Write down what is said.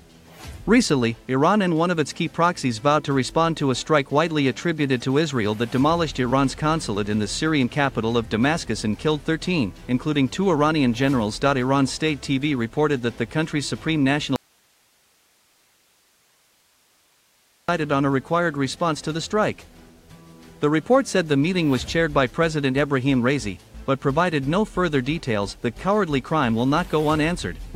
Recently, Iran and one of its key proxies vowed to respond to a strike widely attributed to Israel that demolished Iran's consulate in the Syrian capital of Damascus and killed 13, including two Iranian generals. Iran State TV reported that the country's Supreme National decided on a required response to the strike. The report said the meeting was chaired by President Ebrahim Raisi, but provided no further details. The cowardly crime will not go unanswered,